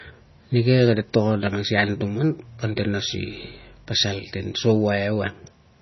nike kate tokon mang sikei a anutuman kante nas ni pasal tin so waia ewang,